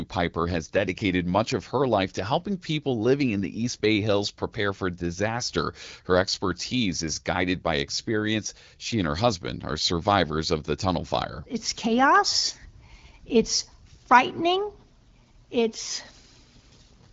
Piper has dedicated much of her life to helping people living in the East Bay Hills prepare for disaster. Her expertise is guided by experience. She and her husband are survivors of the tunnel fire. It's chaos, it's frightening, it's